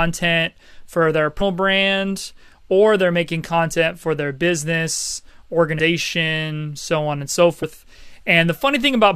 content for their personal brand or they're making content for their business, organization, so on and so forth. And the funny thing about